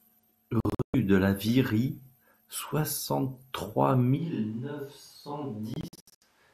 Rue de la Virie, soixante-trois mille neuf cent dix